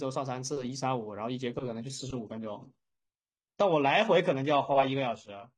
周上三次，一三五，然后一节课可能就四十五分钟，但我来回可能就要花一个小时